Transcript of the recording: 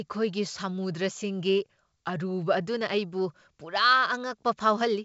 ꯑꯩꯈꯣꯏꯒꯤ ꯁꯃꯨꯗ꯭ꯔꯁꯤꯡꯒꯤ ꯑꯔꯨꯕ ꯑꯗꯨꯅ ꯑꯩꯕꯨ ꯄꯨꯔꯥ ꯑꯉꯛꯄ ꯐꯥꯎꯍꯜꯂꯤ ꯫